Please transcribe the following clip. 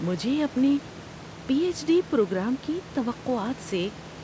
مجھے اپنے P H D programme کی توقعات سے